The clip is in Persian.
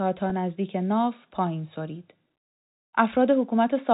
ها تا نزدیک ناف پایین سرید. افراد حکومت سابق